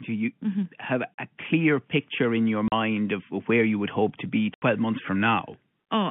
to you, mm-hmm. have a clear picture in your mind of where you would hope to be 12 months from now. Oh,